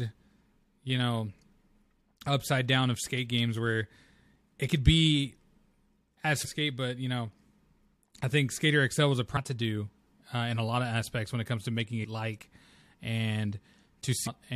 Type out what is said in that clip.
you know, upside down of skate games where it could be as as skate, but you know, I think Skater XL was a prime not to do uh, in a lot of aspects when it comes to making like. And to see out,